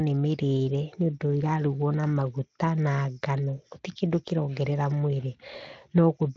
nĩ mĩrĩre, nĩ ũndũ irarigwo na maguta, na ngano. Gũtirĩ kĩndũ kĩrongerera mwĩrĩ, no